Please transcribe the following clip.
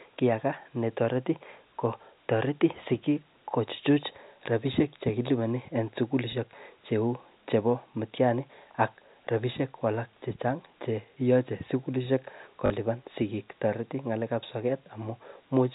kii age netoreti ko toreti sigik kochuchuch rapishek chekiliponi en sugulishek cheu chepo mutiani ak rapishek alak chechang cheyoche sugulishek kolipan sigik toreti ngalek ab soket amun imuch